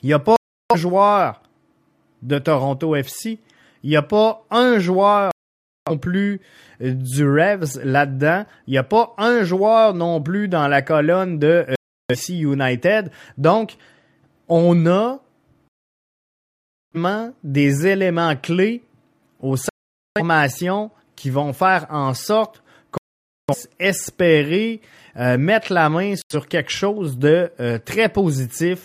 Il n'y a pas joueur de Toronto FC. Il n'y a pas un joueur plus du Revs là-dedans. Il n'y a pas un joueur non plus dans la colonne de euh, DC United. Donc, on a également des éléments clés au sein formation qui vont faire en sorte qu'on espérer euh, mettre la main sur quelque chose de euh, très positif